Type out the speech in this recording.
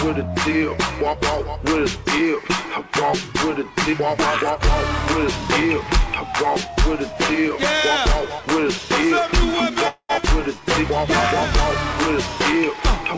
with a deal. Walk, walk, walk, with a deal walk with a deal. Yeah. Walk with a deal. Walk with a deal. Walk out with a deal. I